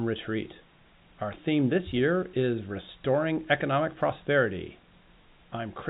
Retreat. Our theme this year is Restoring Economic Prosperity. I'm Chris